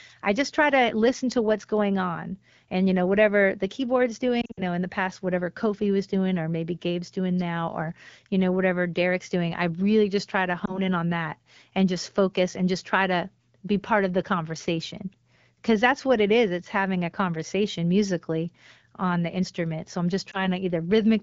i just try to listen to what's going on and you know whatever the keyboard's doing you know in the past whatever kofi was doing or maybe gabe's doing now or you know whatever derek's doing i really just try to hone in on that and just focus and just try to be part of the conversation because that's what it is it's having a conversation musically on the instrument. So I'm just trying to either rhythmically